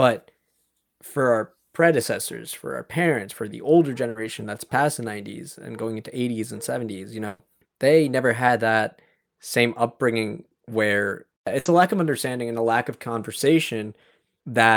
but for our predecessors for our parents for the older generation that's past the 90s and going into 80s and 70s you know they never had that same upbringing where it's a lack of understanding and a lack of conversation that